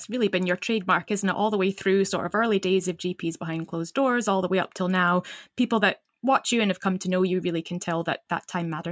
really been your trademark, isn't it? All the way through sort of early days of GPs behind closed doors, all the way up till now, people that watch you and have come to know you really can tell that that time matters